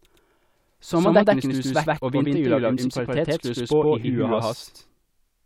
Sommerdekkene stues vekk og vinterhjul av ymse kvalitet skrus på i hui og hast.